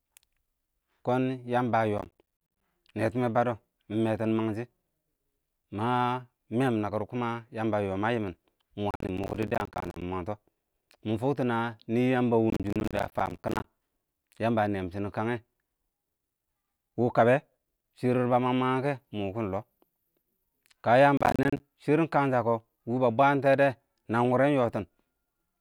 kɔn yəmbə ə yɔɔn, nɛ tɪmɛ bədɔɔ, ɪng mɛtɪn ɪng nəngshɪ, mə mɛɛn nəkɪr wɔ yəmbə ə yɔɔm mə yɪmɪn, ɪng wənɪ mɔ kɪdɪ dəən ɪng kənsə mɪ məng tɔɔ, mɪ fʊktɔ nə nɪ yəmbə ə wʊmsɪn nʊngdɛ ə fəəm kɪnə, yəmbə ə nɛn shɪnɪn ɪng kəən yɛwɪɪ kəbɛ shɪrr bə mənge kɛ ɪng mʊʊkɪn lɔɔ, kə Yəmbə nɛn shɪrr kənsə kɔ, wɪbə bwəən tɛdɛ, nəng wʊrɛ ɪng yɔtɪn.